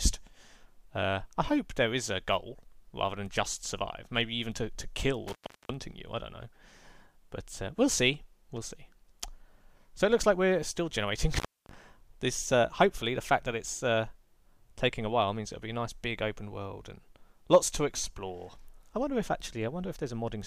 Uh, I hope there is a goal rather than just survive. Maybe even to, to kill all hunting you. I don't know, but uh, we'll see. We'll see. So it looks like we're still generating. this uh, hopefully the fact that it's uh, taking a while means it'll be a nice big open world and lots to explore. I wonder if actually I wonder if there's a modding